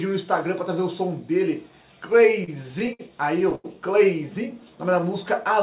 no Instagram para trazer o som dele. Clayzin, aí o Clayzin, nome da música